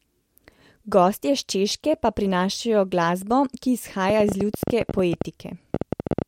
Gostje s Češke pa prinašajo glasbo, ki izhaja iz ljudske poetike.